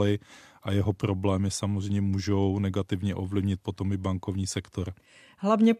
roli a jeho problémy samozřejmě můžou negativně ovlivnit potom i bankovní sektor. Hlavně